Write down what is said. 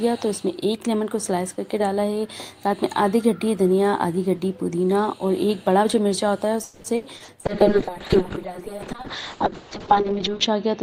दिया तो इसमें एक लेमन को स्लाइस करके डाला है साथ में आधी गड्ढी धनिया आधी गड्ढी पुदीना और एक बड़ा जो मिर्चा होता है उसे सर्कल में काट के वो भी डाल दिया था अब जब पानी में जोश आ गया तो